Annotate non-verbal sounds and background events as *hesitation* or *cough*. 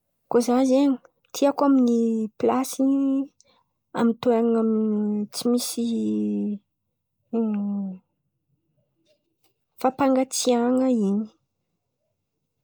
Koa za zen̈y, tiako amin’ny plasy amy toeran̈a tsy min̈y *hesitation* fampangatsiahan̈a in̈y.